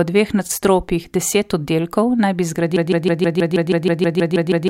v dveh nadstropjih deset oddelkov, naj bi zgradili